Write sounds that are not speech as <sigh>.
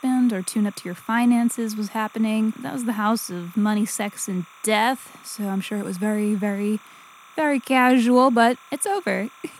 happened, or tune up to your finances was happening. That was the house of money, sex, and death, so I'm sure it was very, very, very casual, but it's over. <laughs>